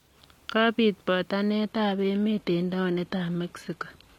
Kopit botanet ab emet en taonit ab mexico.